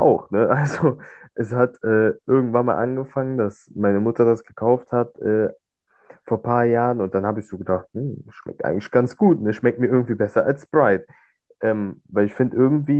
auch, ne? Also es hat äh, irgendwann mal angefangen, dass meine Mutter das gekauft hat, äh, vor ein paar Jahren und dann habe ich so gedacht, hm, schmeckt eigentlich ganz gut, ne? Schmeckt mir irgendwie besser als Sprite. Ähm, weil ich finde irgendwie,